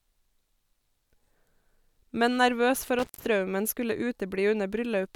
Men nervøs for straumen skulle utebli under bryllaupet